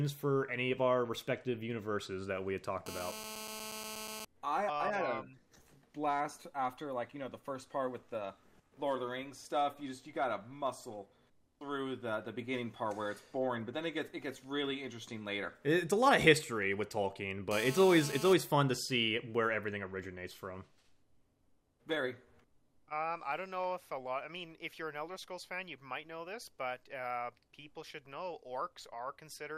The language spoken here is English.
for any of our respective universes that we had talked about? I, I had a um, blast after like you know the first part with the Lord of the Rings stuff, you just you gotta muscle through the the beginning part where it's boring, but then it gets it gets really interesting later. It's a lot of history with Tolkien, but it's always it's always fun to see where everything originates from. Very. Um, I don't know if a lot. I mean, if you're an Elder Scrolls fan, you might know this, but uh, people should know orcs are considered